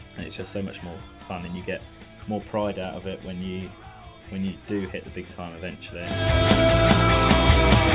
And it's just so much more fun, and you get more pride out of it when you when you do hit the big time eventually.